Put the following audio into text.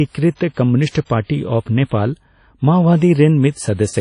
ᱮᱠᱠᱤᱠᱨᱤᱛ communist party of Nepal ᱢᱟᱣᱚᱣᱟᱫᱤ ᱨᱮᱱ ᱢᱤᱫ ᱥᱟᱫᱟᱥᱭᱚ